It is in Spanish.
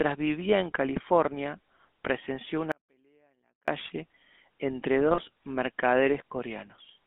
vivía en California, presenció una calle entre dos mercaderes coreanos.